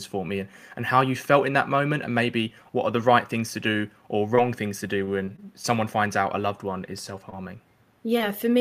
for me and, and how you felt in that moment and maybe what are the right things to do or wrong things to do when someone finds out a loved one is self harming? Yeah, for